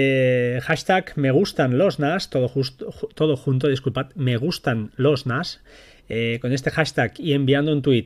eh, hashtag me gustan los NAS, todo, todo junto, disculpad, me gustan los NAS. Eh, con este hashtag y enviando un tweet